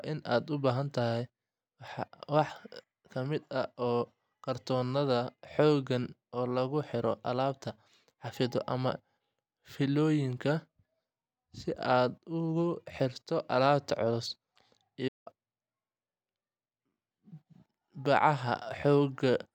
ee aad u baahan tahay waxaa ka mid ah kartoonnada xooggan oo lagu xirayo alaabta, xadhigyo ama fiilooyin si aad ugu xirto alaabta culus, bacaha xoogga